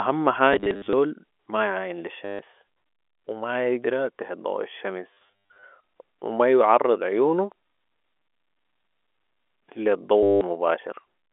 اهم حاجة الزول ما يعاين للشمس وما يقرا تحت ضو الشمس وما يعرض عيونو للضو المباشر